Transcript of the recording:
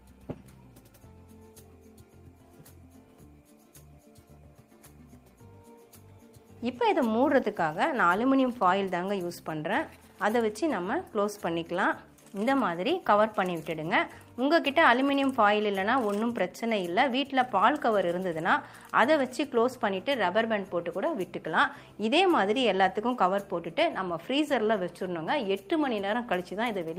இப்போ இதை மூடுறதுக்காக நான் அலுமினியம் ஃபாயில் தாங்க யூஸ் பண்ணுறேன் அதை வச்சு நம்ம க்ளோஸ் பண்ணிக்கலாம் இந்த மாதிரி கவர் பண்ணி விட்டுடுங்க உங்ககிட்ட அலுமினியம் ஃபாயில் இல்லைன்னா ஒன்றும் பிரச்சனை இல்லை வீட்டில் பால் கவர் இருந்ததுன்னா அதை வச்சு க்ளோஸ் பண்ணிவிட்டு ரப்பர் பேண்ட் போட்டு கூட விட்டுக்கலாம் இதே மாதிரி எல்லாத்துக்கும் கவர் போட்டுட்டு நம்ம ஃப்ரீசரில் வச்சுடணுங்க எட்டு மணி நேரம் கழித்து தான் இதை